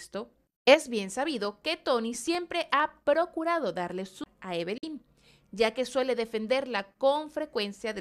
esto, es bien sabido que Tony siempre ha procurado darle su a Evelyn ya que suele defenderla con frecuencia de